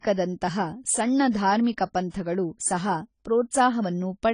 ಆಜೀವಿಕದಂತಹ ಸಣ್ಣ ಧಾರ್ಮಿಕ ಪಂಥಗಳು ಸಹ ಪ್ರೋತ್ಸಾಹವನ್ನು